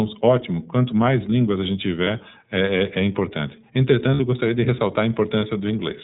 ótimo. Quanto mais línguas a gente tiver, é, é, é importante. Entretanto, eu gostaria de ressaltar a importância do inglês.